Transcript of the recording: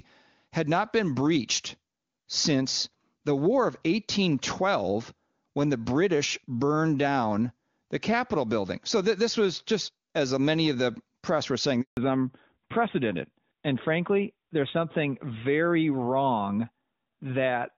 had not been breached since the War of 1812 when the British burned down the Capitol building. So th- this was just, as many of the press were saying, is unprecedented. And frankly, there's something very wrong that